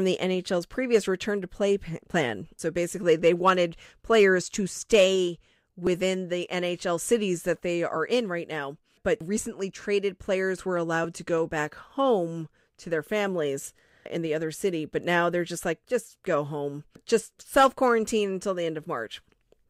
the NHL's previous return to play p- plan. So basically, they wanted players to stay within the NHL cities that they are in right now. But recently traded players were allowed to go back home to their families in the other city. But now they're just like, just go home, just self quarantine until the end of March.